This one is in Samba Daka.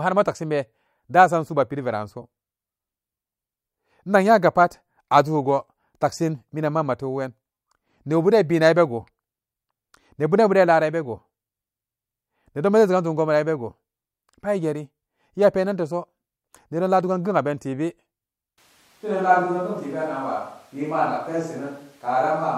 damamsu bafiriverasu innag nya gapat azugugo taksin minama malalacugen nawoburan bennan nego nebo den ilaran ibego neboden izegan jumgor buran ibeko pat ipenan teso nedon ladogan genaben tebe lagenbe nabewa isem karan mama